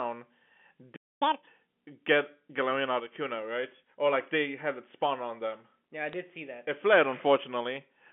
did get Galarian Articuno right, or like they had it spawn on them. Yeah, I did see that. It fled unfortunately,